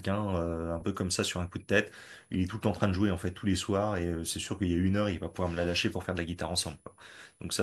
quelqu'un euh, un peu comme ça sur un coup de tête. Il est tout le temps en train de jouer, en fait, tous les soirs et euh, c'est sûr qu'il y a une heure, il va pouvoir me la lâcher pour faire de la guitare ensemble. quoi. Donc ça,